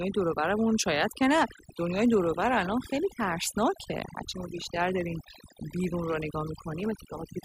دورورمون شاید که نه دنیای دورور الان خیلی ترسناکه هرچی ما بیشتر داریم بیرون رو نگاه میکنیم اتفاقاتی که